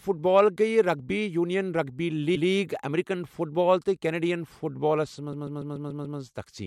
Fit بال گٔیۍ rugby union, rugby league, American football, تہٕ Canadian football منٛز تَقسیٖم۔